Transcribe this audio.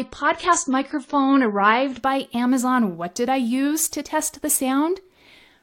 podcast microphone arrived by Amazon, what did I use to test the sound?